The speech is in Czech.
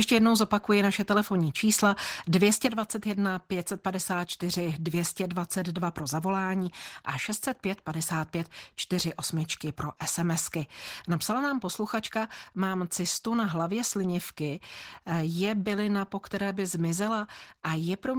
Ještě jednou zopakuji naše telefonní čísla 221 554 222 pro zavolání a 605 55 48 pro SMSky. Napsala nám posluchačka, mám cystu na hlavě slinivky, je bylina, po které by zmizela a je pro